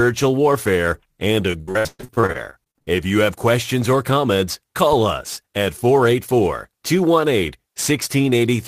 spiritual warfare and aggressive prayer. If you have questions or comments, call us at 484-218-1683